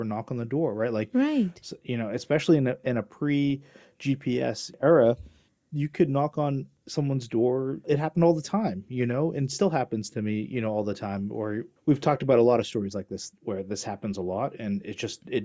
and knock on the door, right? Like, right. So, you know, especially in a in a pre GPS era, you could knock on someone's door. It happened all the time, you know, and still happens to me, you know, all the time. Or we've talked about a lot of stories like this where this happens a lot, and it just it